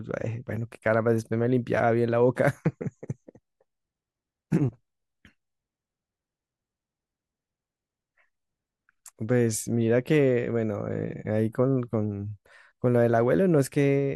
eh, bueno, qué caramba, después me limpiaba bien la boca. Pues mira que, bueno, eh, ahí con, con, con lo del abuelo, no es que